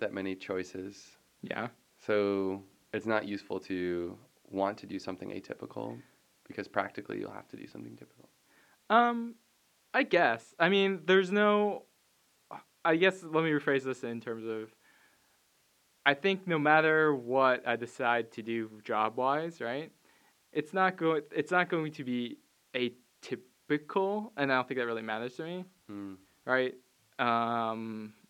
that many choices. Yeah. So it's not useful to want to do something atypical because practically you'll have to do something typical. Um, I guess. I mean, there's no. I guess let me rephrase this in terms of. I think no matter what I decide to do job wise, right? It's not going. It's not going to be atypical, and I don't think that really matters to me. Mm. Right. Um.